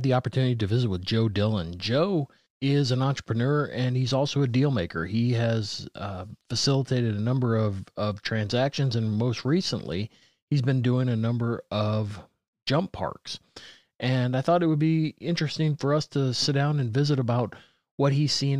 the opportunity to visit with Joe Dillon. Joe is an entrepreneur and he's also a deal maker. He has uh, facilitated a number of, of transactions, and most recently, he's been doing a number of jump parks. And I thought it would be interesting for us to sit down and visit about what he's seeing